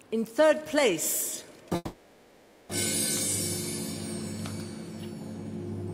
In third place,